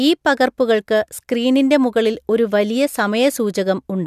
ഈ പകർപ്പുകൾക്ക് സ്ക്രീനിന്റെ മുകളിൽ ഒരു വലിയ സമയ സൂചകം ഉണ്ട്.